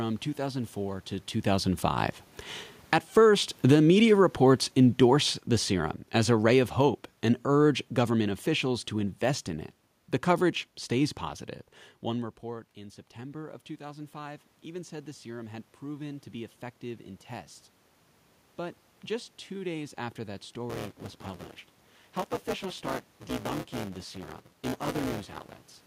from 2004 to 2005. At first, the media reports endorse the serum as a ray of hope and urge government officials to invest in it. The coverage stays positive. One report in September of 2005 even said the serum had proven to be effective in tests. But just two days after that story was published, health officials start debunking the serum in other news outlets,